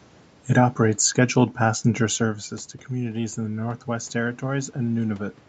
It operates scheduled passenger services to communities in the Northwest Territories and Nunavut.